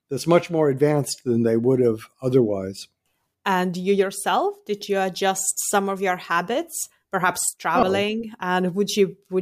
that's much more advanced than they would have otherwise. And you yourself, did you adjust some of your habits, perhaps oh. traveling? Oh. And would you would